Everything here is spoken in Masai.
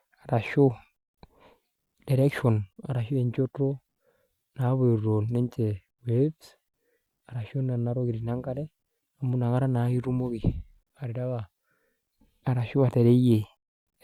arashu directions arashu enchoto naapotio ninche waves, ashu niana tokitin enkare, inakata naake itumoki aterewa arashu atereyie